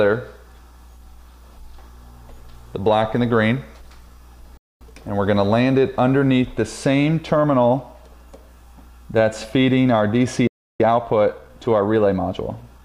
the black and the green and we're going to land it underneath the same terminal that's feeding our DC output to our relay module.